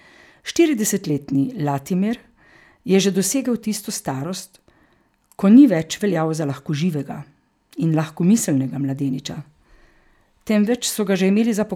Štiridesetletni Latimer je že dosegel tisto starost, ko ni več veljal za lahkoživega in lahkomiselnega mladeniča, temveč so ga že imeli za